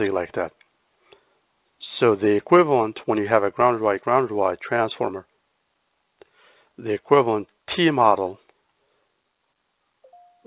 like that. So the equivalent, when you have a grounded Y, grounded Y transformer, the equivalent T model